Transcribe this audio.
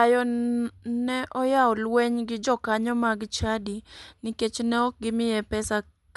Dayo ne oyawo luweny gi jokanyo mag chadi nikech ne ok gimiye pesa